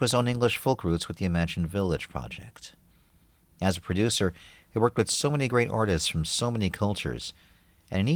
his own English folk roots with the Imagined Village project. As a producer, he worked with so many great artists from so many cultures, and in